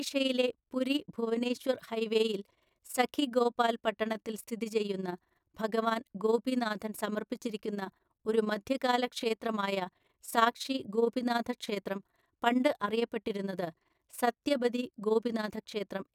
ഒഡീഷയിലെ പുരി ഭുവനേശ്വർ ഹൈവേയിൽ സഖിഗോപാൽ പട്ടണത്തിൽ സ്ഥിതി ചെയ്യുന്ന ഭഗവാൻ ഗോപിനാഥൻ സമർപ്പിച്ചിരിക്കുന്ന ഒരു മധ്യകാല ക്ഷേത്രമായ സാക്ഷി ഗോപിനാഥ ക്ഷേത്രം പണ്ട് അറിയപ്പെട്ടിരുന്നത് സത്യബദി ഗോപിനാഥ ക്ഷേത്രം